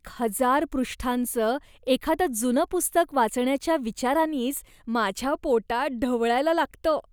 हजार पृष्ठांचं एखादं जुनं पुस्तक वाचण्याच्या विचारानीच माझ्या पोटात ढवळायला लागतं.